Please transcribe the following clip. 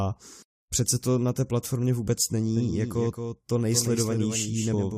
přece to na té platformě vůbec není jako to nejsledovanější nebo